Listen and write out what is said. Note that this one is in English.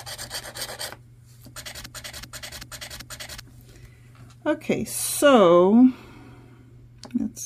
Okay, so let's